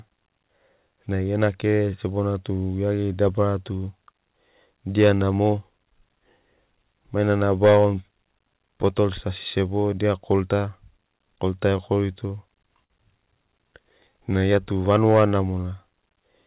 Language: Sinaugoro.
senagi gena kerere sebona tu gia geri dabara tu dia namo mainana bo iagoni potouls tu asi sebo dia kolta, kolta ekorito senagi gia tu vanuga namona